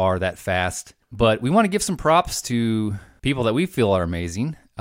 far, that fast. But we want to give some props to people that we feel are amazing,